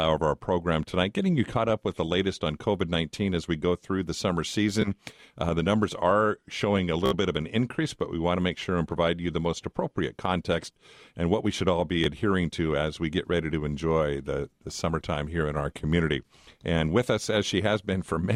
hour of our program tonight getting you caught up with the latest on COVID 19 as we go through the summer season. Uh, the numbers are showing a little bit of an increase, but we want to make sure and provide you the most appropriate context and what we should all be adhering to as we get ready to enjoy the, the summertime here in our community. And with us, as she has been for many